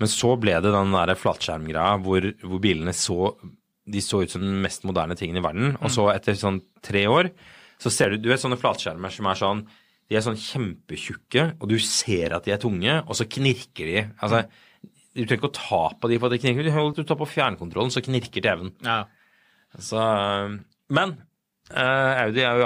Men så ble det den der flatskjermgreia hvor, hvor, bilene så de så ut som den mest moderne tingen i verden. Og mm. så etter sånn tre år så ser du Du vet sånne flatskjermer som er sånn De er sånn kjempetjukke, og du ser at de er tunge, og så knirker de. Altså, du trenger ikke å ta på de for at de knirker. Du tar på fjernkontrollen, så knirker TV-en. Ja. Så, men Eh, Audi er jo